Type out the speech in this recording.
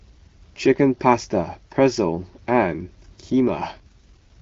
Chicken Pasta Pretzel and Kheema